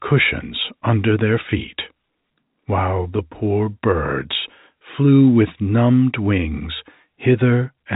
cushions under their feet, while the poor birds flew with numbed wings hither